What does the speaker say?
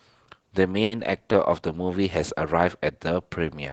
the main actor of the movie has arrived at the premiere